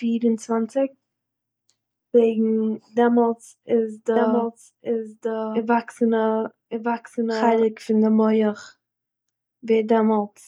פיר און צוואנציג, וועגן דעמאלטס איז די דערוואקסענע חלק פון די מח ווערט דעמאלטס